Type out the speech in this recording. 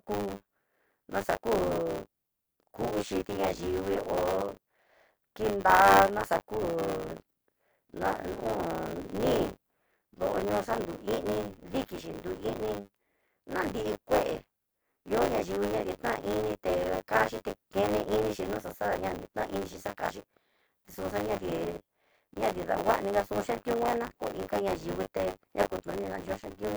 naxaku kuxhiti nayigui hó kindana xakú na o'on ni ndoyo xando ini, dikixhi uu ini nadii kué yo ñayingui ña dita ini té kaxhi té keneinixi xhinoxaxa ñani taini xakaxhi xunxani ñani danguani jaxhion nguena ko inka na yinguité ña kutu yo'ó xhe yi'ó